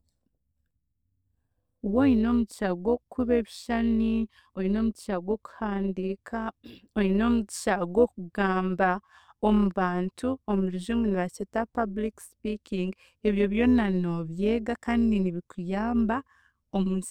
woine omugisha gw'okukuba ebishani, oine omuisha gw'okuhandiika, oine omugisha gw'okugamba omu bantu omu Rujungu nibakyeta public speaking ebyo byona noobyega kandi nibikuyamba omu nsi